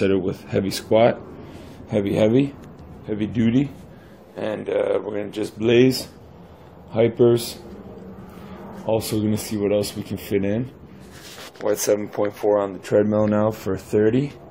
with heavy squat, heavy, heavy, heavy duty. And uh, we're gonna just blaze, hypers. Also gonna see what else we can fit in. We're at 7.4 on the treadmill now for 30.